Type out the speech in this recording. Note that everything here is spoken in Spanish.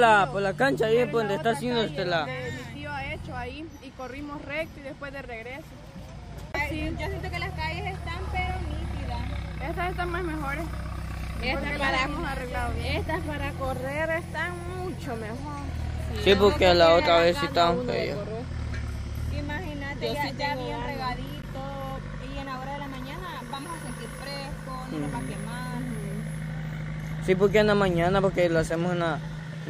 la, por la cancha, ahí es donde está haciendo este la... Mi tío ha hecho ahí y corrimos recto y después de regreso. calles, yo siento que las calles están pero nítidas. Estas están más mejores. Estas para, para correr están mucho mejor. Sí, porque la otra vez sí estaban feas. Imagínate, que ya, ya bien Sí, porque en la mañana, porque lo hacemos en